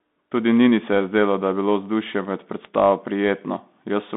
Tudi Nini se je zdelo, da je bilo vzdušje med predstavo prijetno: ''Jaz